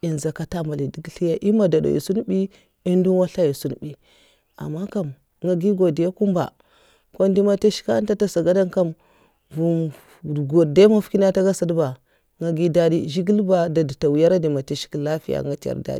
ehn nza kata mbali'ndugwuzlem eh mada'dau eh sunbi eh ndo nwatsla eh sunbay amma kam nga gi godiya kumba'a ko ndi man nte shke'n' nta sa gadan kam nva gwad dai maf'kin'na ntegedsata ba nga gui dadi zhigile ba da dita de man nte shke lafiya nka ntzun